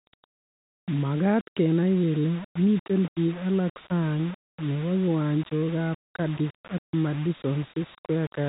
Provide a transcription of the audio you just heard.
Makaat kenai kele mitei biik alake sang nebo kiwanjokab Cardiff ak Madison Square